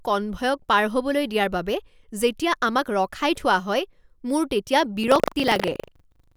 কনভয়ক পাৰ হ'বলৈ দিয়াৰ বাবে যেতিয়া আমাক ৰখাই থোৱা হয় মোৰ তেতিয়া বিৰক্তি লাগে।